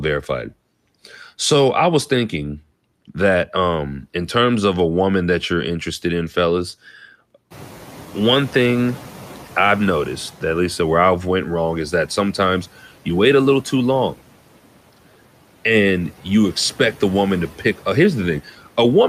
verified. So I was thinking that um in terms of a woman that you're interested in, fellas, one thing I've noticed that at least where I've went wrong is that sometimes you wait a little too long and you expect the woman to pick uh, here's the thing. A woman